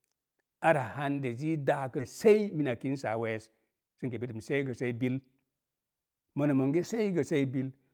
a hande ziiz daakən sei mina kinsaa we̱e̱s sən gee belɗum, sei gə, sei bil.